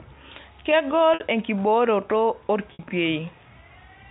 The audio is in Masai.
Kegol enkibooroto olkipei.